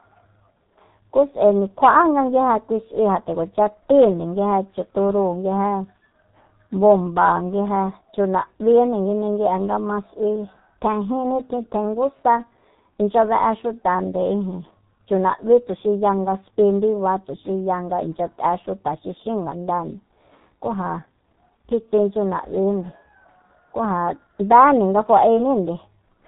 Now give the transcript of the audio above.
ku s'aende kjua'anga nguije kui s'ui kú ja nde kuacha tíinde nguije chu turúu nguije bomba nguije chunab'índe nguindegui'e ma s'ui tjen jinnitjin tjen ngu sa inchya be'e xutande ijin chunabí tuxi ya nga s'ui ndiba tuxi ya nga inchya t'e xuta xi xín ngandende ku ja tji tsin chunab'índe ku ja bénde nga fa'enínde